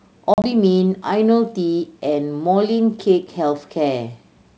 Obimin Ionil T and Molnylcke Health Care